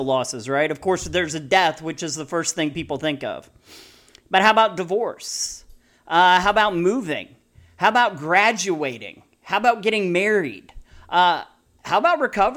of losses, right? Of course, there's a death, which is the first thing people think of. But how about divorce? Uh, how about moving? How about graduating? How about getting married? Uh, how about recovery?